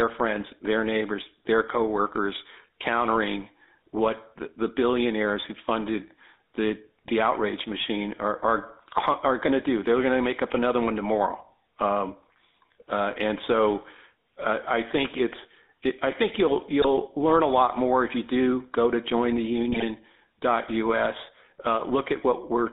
friends, their neighbors, their coworkers, countering what the, the billionaires who funded the the outrage machine are are are going to do. They're going to make up another one tomorrow. Um, uh, and so uh, I think it's it, I think you'll you'll learn a lot more if you do go to jointheunion.us. Uh, look at what we're